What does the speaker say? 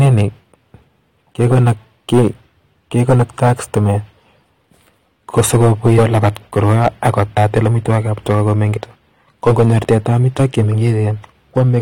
stimeet sigopit kotil atil. amitwogik ap Tuga komengechitu sigopit kwam